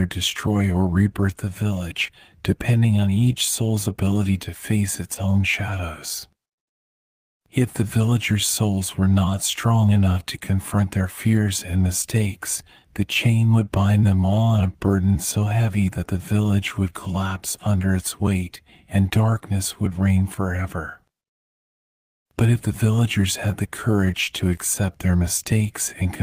destroy or rebirth the village, depending on each soul's ability to face its own shadows. Yet the villagers' souls were not strong enough to confront their fears and mistakes, the chain would bind them all on a burden so heavy that the village would collapse under its weight, and darkness would reign forever. But if the villagers had the courage to accept their mistakes and